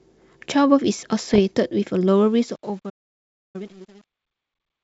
childbirth is associated with a lower risk of ovarian and uterine cancer